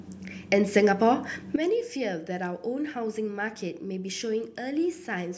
in Singapore many fear that our own housing market may be showing early signs